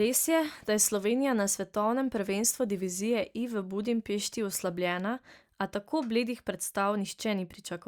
Res je, da je Slovenija na svetovnem prvenstvu divizije I v Budimpešti oslabljena, a tako bledih predstav nihče ni pričakoval.